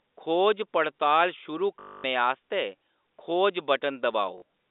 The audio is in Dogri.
खोज-पड़ताल शुरू करने आस्तै खोज बटन दबाओ।